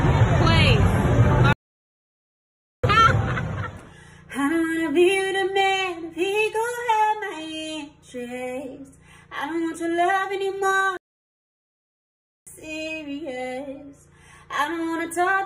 place. I don't wanna be the man if he gonna have my interest. I don't want your love anymore, serious. I don't wanna talk